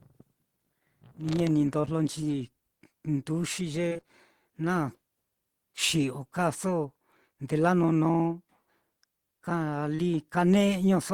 ni ñenindojlonchi nduxi ye na xi'yo kaaso nde la nono ka li kane'ñuso,